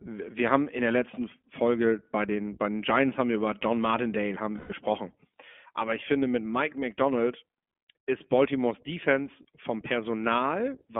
wir haben in der letzten Folge bei den, bei den Giants haben wir über Don Martindale haben gesprochen. Aber ich finde, mit Mike McDonald ist Baltimores Defense vom Personal,